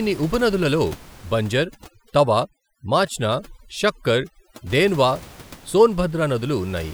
దీని ఉపనదులలో బంజర్, తవా, మాచ్నా, షక్కర్, దేన్వా, సోన్భద్ర నదులు ఉన్నాయి.